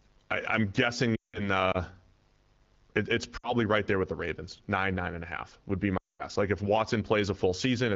I, am guessing the it, it's probably right there with the Ravens nine nine and a half would be my guess like if Watson plays a full season